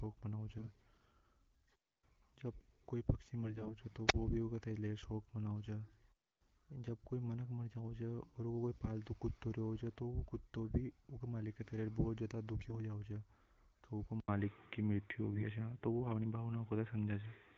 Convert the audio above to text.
मनावे जब कोई मानक मर जावे और यूको कोई पालतू रेवे छ तो वो कुत्तों भी मालिक की तरह ओर दुखी हो जावे कि ऊके मालिक मंत्री हो है।